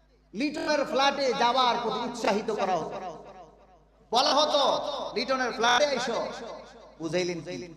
লিটনের ফ্ল্যাটে যাওয়ার প্রতি উৎসাহিত করা হতো বলা হতো লিটনের ফ্ল্যাটে এসো বুঝাইলেন